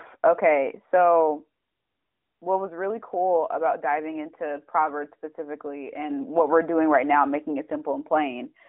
Okay, so what was really cool about diving into Proverbs specifically and what we're doing right now, making it simple and plain,